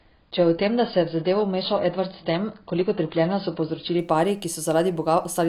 Če o tem, da se je v zadevo vmešal Edvard s tem, koliko trpljenja so povzročili pari, ki so zaradi Boga ostali